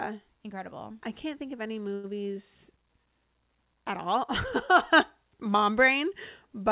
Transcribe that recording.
incredible. I can't think of any movies at all. Mom brain,